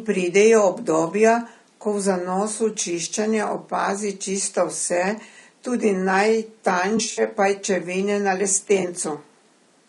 pridejo obdobja, ko v zanosu čiščenja opazi čisto vse, tudi najtanjše pajčevine na lestencu.